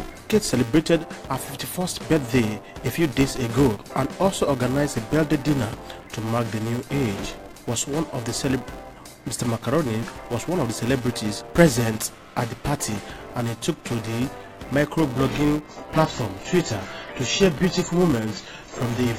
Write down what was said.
Kate celebrated her 51st birthday a few days ago and also organized a birthday dinner to mark the new age was one of the celeb Mr. Macaroni was one of the celebrities present at the party and he took to the microblogging platform Twitter to share beautiful moments from the